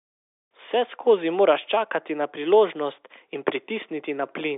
Vseskozi moraš čakati na priložnost in pritisniti na plin.